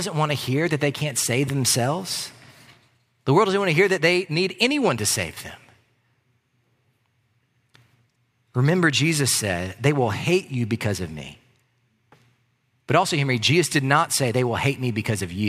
doesn't want to hear that they can't save themselves. The world doesn't want to hear that they need anyone to save them. Remember, Jesus said, They will hate you because of me. But also, hear me, Jesus did not say, They will hate me because of